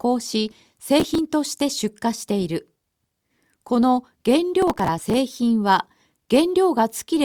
工し製品として出荷しているこの原料から製品は原料が尽きれ